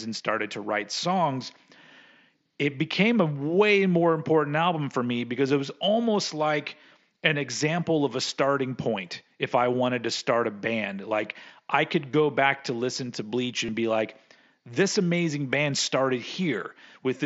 and started to write songs. It became a way more important album for me because it was almost like an example of a starting point if I wanted to start a band. Like I could go back to listen to Bleach and be like, this amazing band started here with